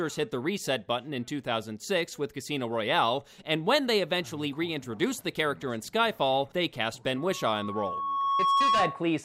hit the reset button in 2006 with Casino Royale, and when they eventually reintroduced the character in Skyfall, they cast Ben Whishaw in the role. It's too bad Cleese